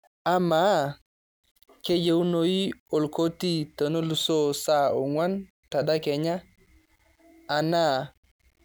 amaa kaayieunoyu orkoti tenelusoo saa ong'uan tedekenya anaa a a